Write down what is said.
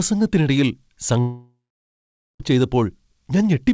പ്രസംഗത്തിനിടയിൽ of ചെയ്തപ്പോൾ ഞാൻ